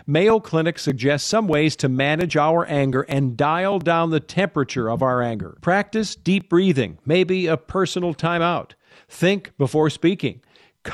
Mayo Clinic suggests some ways to manage our anger and dial down the temperature of our anger. Practice deep breathing, maybe a personal timeout. Think before speaking.